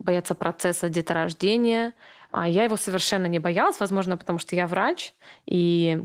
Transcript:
боятся процесса деторождения. А я его совершенно не боялась, возможно, потому что я врач, и